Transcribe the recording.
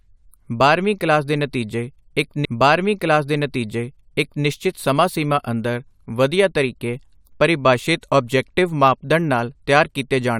ਬਾਰਵੀਂ ਕਲਾਸ ਦੇ ਨਤੀਜੇ ਇੱਕ ਨਿਸ਼ਚਿਤ ਸਮਾਂ ਸੀਮਾ ਅੰਦਰ ਵਧੀਆ ਤਰੀਕੇ-ਪਰਿਭਾਸ਼ਿਤ ਔਬਜੈਕਟਿਵ ਮਾਪਦੰਡ ਨਾਲ ਤਿਆਰ ਕੀਤੇ